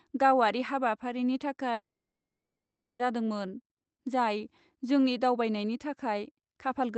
गावारि हाबाफारिनि थाखाय जादोंमोन, जाय जोंनि दावबायनायनि थाखाय खाफालगोनां